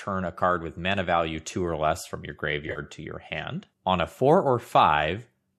return a card with mana value two or less from your graveyard to your hand. On a four or five,